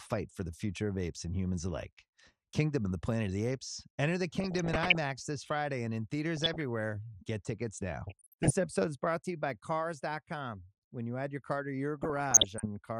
fight for the future of apes and humans alike. Kingdom of the Planet of the Apes. Enter the kingdom in IMAX this Friday and in theaters everywhere. Get tickets now. This episode is brought to you by Cars.com. When you add your car to your garage on